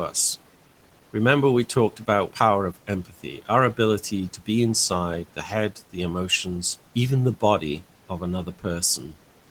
us. Remember we talked about power of empathy, our ability to be inside the head, the emotions, even the body of another person